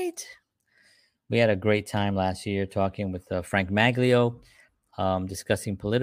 We had a great time last year talking with uh, Frank Maglio, um, discussing political